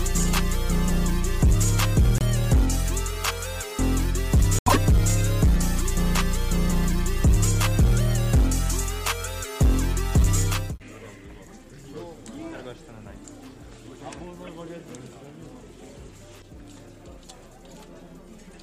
kaç tane Nike? Abi normal bagaj